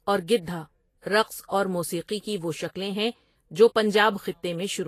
اور گِدھا رقص اور موسیقی کی وہ شکلیں ہیں جو پنجاب خطے میں شروع